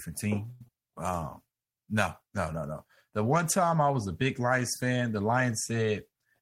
different team. Um, no, no, no, no. The one time I was a big Lions fan, the Lions said,